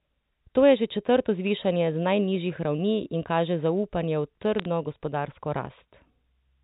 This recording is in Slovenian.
To je že četrto zvišanje z najnižjih ravni in kaže zaupanje v trdno gospodarsko rast.